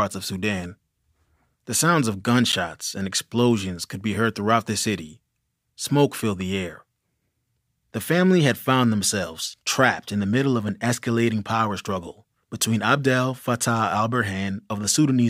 of Sudan. The sounds of gunshots and explosions could be heard throughout the city. Smoke filled the air. The family had found themselves trapped in the middle of an escalating power struggle between Abdel Fattah al Burhan of the Sudanese